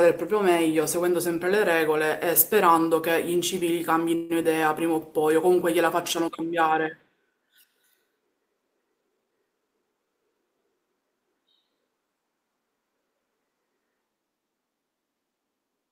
del proprio meglio, seguendo sempre le regole e sperando che gli incivili cambino idea prima o poi, o comunque gliela facciano cambiare.